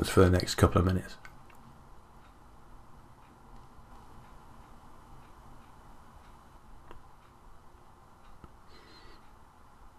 for the next couple of minutes.